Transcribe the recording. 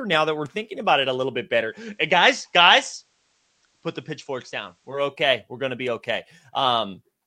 now that we're thinking about it a little bit better. Hey, guys, guys, put the pitchforks down. We're okay. We're gonna be okay. Um,